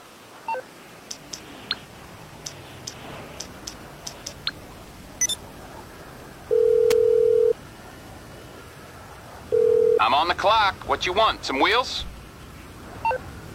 the clock. What you want? Some wheels?